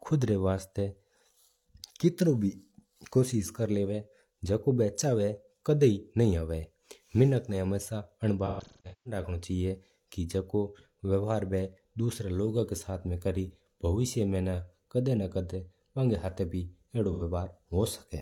ना समझा है